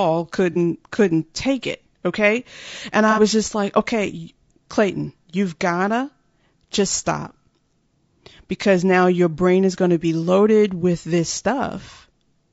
couldn't couldn't take it, okay? And I was just like, okay, Clayton, you've gotta just stop because now your brain is going to be loaded with this stuff